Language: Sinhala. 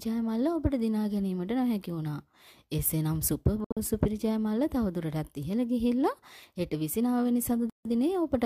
ජයමල්ල ඔබට දිනා ගැනීමට නොහැකි වුණා. එසේනම් සුපර් බෝල් සුපිරි ජයමල්ල තවදුරටත් ඉහළ ගිහිල්ලා හෙට 29 වෙනි සඳුදා දිනේ ඔබටත්